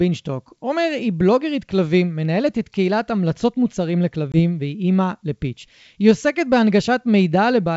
בינשטוק. עומר היא בלוגרית כלבים, מנהלת את קהילת המלצות מוצרים לכלבים, והיא אימא לפיץ'. היא עוסקת בהנגשת מידע לבעלי